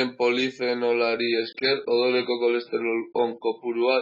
polifenolari esker odoleko kolesterol on kopurua